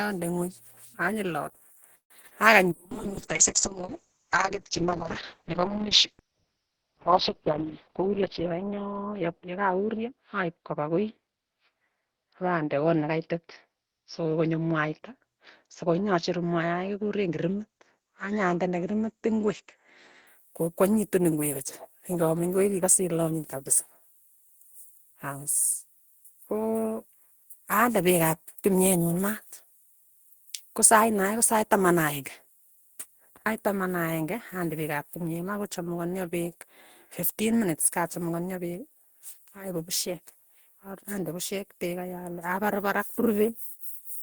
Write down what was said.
aaande ing'weny, akany komuch nuktaishek somok, aketchi ma kora, nepo mwisho, akasutu anyun, kouryo cheko eng' yoo, yep yekakouryo aip kopa koin, ipande kot ne kaitit sokoi konyo mwaita, sokoi nyacheru mwayai kikureen krimit, anyandene krimit ingwek, koi kwanyinyitu ne mii puch, ing'aa mi koin ikase ile anyiny kapisa, as koo aande peek kimyet nyu ma. ko saa ino ko sait taman akeng'e, sait taman ak aeng'e ande pek ap kimyet ma, kochamukonio pek, fiftiin minits kachamukonio peek, aipu pushek or ande pushek pek kai ale, aparpar ak purwe,